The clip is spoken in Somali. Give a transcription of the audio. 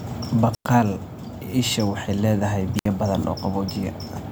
Baqaal isha waxay leedahay biyo badan oo qaboojiya.